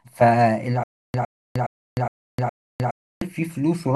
فالعطر فيه فلوس